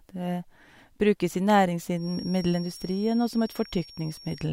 Det brukes i næringsidn middelindustrien og som et fortykningsmiddel.